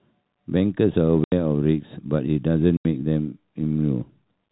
bankers are aware of but it doesn't make them immune